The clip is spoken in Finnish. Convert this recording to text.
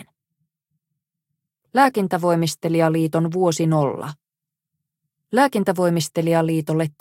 Lääkintävoimistelijaliiton vuosi nolla. Lääkintävoimistelijaliitolle